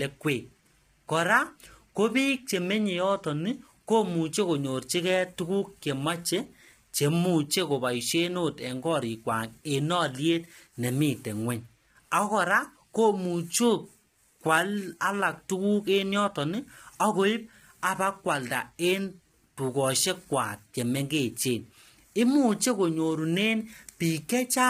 melekwek kora ko biik chemenyei yoton komuchen konyorchingei tukuk chemachei cheimuchei koboishen ot eng' korikwak eng' oliet nemitei ng'weny ako kora komuchei akot koal alak tukuk eng' yoton akoib apakwalda eng' tugoshek kwak chemengech imuchen konyorunen biik chechang'